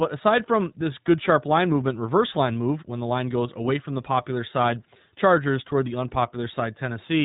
but aside from this good sharp line movement, reverse line move, when the line goes away from the popular side Chargers toward the unpopular side Tennessee,